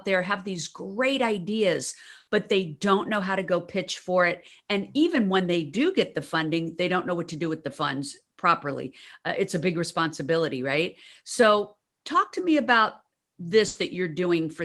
there have these great ideas, but they don't know how to go pitch for it. And even when they do get the funding, they don't know what to do with the funds properly. Uh, it's a big responsibility, right? So, talk to me about this that you're doing for